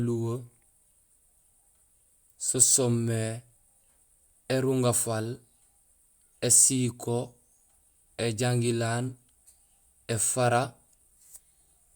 baluho so soomé: érungafaal, ésiko, éjangilaan, éfara.